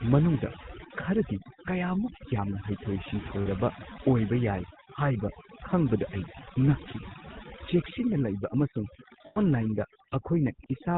ꯃꯅꯨꯡꯗ ꯈꯔꯗꯤ ꯀꯌꯥꯃꯨꯛ ꯌꯥꯝꯅ ꯍꯩꯊꯣꯏ-ꯁꯤꯡꯊꯣꯏꯔꯕ ꯑꯣꯏꯕ ꯌꯥꯏ ꯍꯥꯏꯕ ꯈꯪꯕꯗ ꯑꯩ ꯉꯛꯈꯤ꯫ ꯆꯦꯛꯁꯤꯟꯅ ꯂꯩꯕ ꯑꯃꯁꯨꯡ ꯑꯣꯟꯂꯥꯏꯟꯗ ꯑꯩꯈꯣꯏꯅ ꯏꯁꯥꯕꯨ